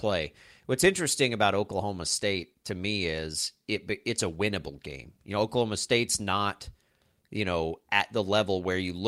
play. What's interesting about Oklahoma State to me is it it's a winnable game. You know Oklahoma State's not you know, at the level where you look